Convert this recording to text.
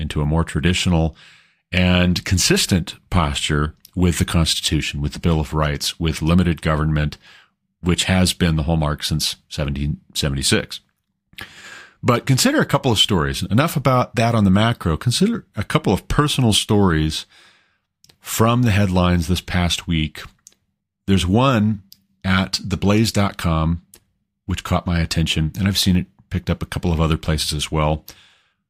into a more traditional and consistent posture with the Constitution, with the Bill of Rights, with limited government, which has been the hallmark since 1776. But consider a couple of stories. Enough about that on the macro. Consider a couple of personal stories from the headlines this past week. There's one at theblaze.com which caught my attention, and I've seen it picked up a couple of other places as well.